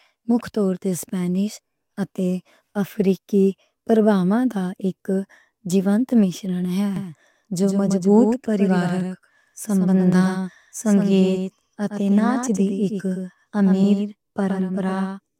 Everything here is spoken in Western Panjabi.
اسپینش تے افریکی اثرات دا اک جاندار مرکب ہے، جو فیملی سمبندھ، سنگیت تے نرت دی اک امیر پرمپرہ